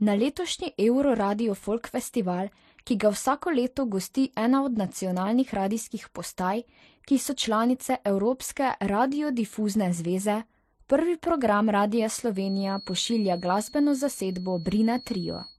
Na letošnji Euroradio Folk Festival, ki ga vsako leto gosti ena od nacionalnih radijskih postaj, ki so članice Evropske radiodifuzne zveze, Prvi program Radia Slovenija pošilja glasbeno zasedbo Brina Trio.